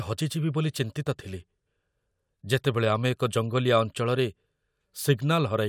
ହଜିଯିବି ବୋଲି ଚିନ୍ତିତ ଥିଲି, ଯେତେବେଳେ ଆମେ ଏକ ଜଙ୍ଗଲିଆ ଅଞ୍ଚଳରେ ସିଗ୍ନାଲ୍